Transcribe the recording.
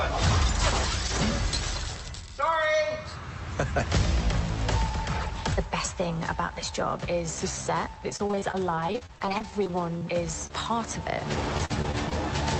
Sorry! the best thing about this job is the set. It's always alive, and everyone is part of it.